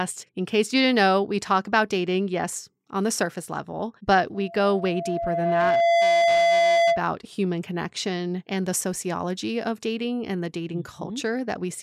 in case you didn't know, we talk about dating. Yes, on the surface level, but we go way deeper than that. We are really about human connection and the sociology of dating and the dating mm-hmm. culture that we see